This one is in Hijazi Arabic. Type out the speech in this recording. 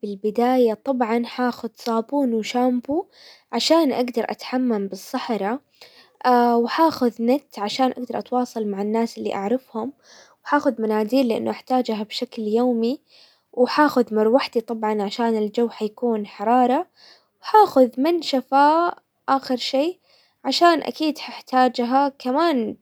بالبداية طبعا حاخد صابون وشامبو عشان اقدر اتحمم بالصحرا، وحاخذ نت عشان اقدر اتواصل مع الناس اللي اعرفهم، وحاخد مناديل لانه احتاجها بشكل يومي، وحاخذ مروحتي طبعا عشان الجو حيكون حرارةن وحاخذ منشفة اخر شي عشان اكيد ححتاجها كمان